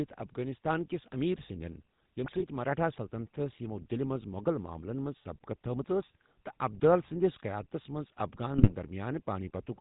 افغانِستان كِس امیر سندین ، ییمہِ سٕتہِ مراٹھا سلطنتس ،ِیِمو٘ دِلہِ منز موٕٛغل معملن پیٹھ سبقت تھومٕژ ٲس تہٕ ابدالی سندِس قیادتس منز افغانن درمِیان پانی پتُك